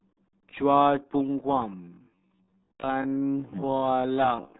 Chua Phung Tan Hwa Luck